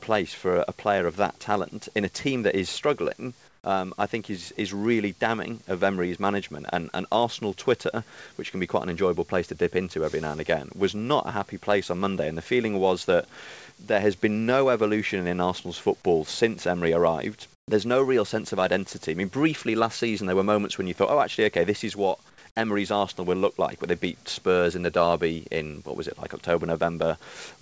place for a, a player of that talent in a team that is struggling, um, I think is is really damning of Emery's management and, and Arsenal Twitter, which can be quite an enjoyable place to dip into every now and again, was not a happy place on Monday, and the feeling was that there has been no evolution in Arsenal's football since Emery arrived there's no real sense of identity. I mean, briefly last season, there were moments when you thought, oh, actually, okay, this is what Emery's Arsenal will look like, where they beat Spurs in the derby in, what was it, like October, November.